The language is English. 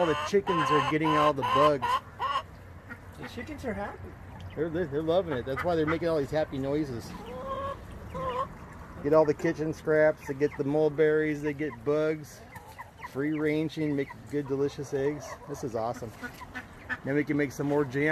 the chickens are getting all the bugs. The chickens are happy. They're, they're loving it. That's why they're making all these happy noises. Get all the kitchen scraps, they get the mulberries, they get bugs. Free ranging, make good delicious eggs. This is awesome. Now we can make some more jam.